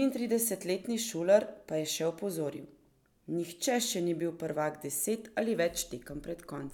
Triintridesetletni Šuler pa je še opozoril: 'Nihče še ni bil prvak deset ali več tekem pred koncem.